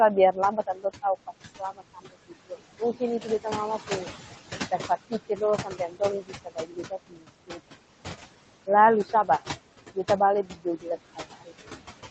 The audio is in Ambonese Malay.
biar lambat antua tau pasti slamat sampe tujuan, mungkin itu beta mama punya dasar pikir dolo sampe antua bisa bali beta punya speda lalu sabar beta bale di dody latuharihari dolo,